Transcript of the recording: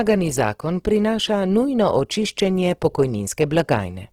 zakon prinaša nujno očiščenje pokojninske blagajne.